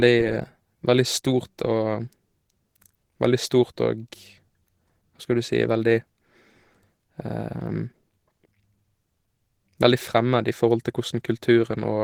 veldig veldig stort og Veldig stort og, hva skal du si, veldig veldig fremmed i forhold til kossen kulturen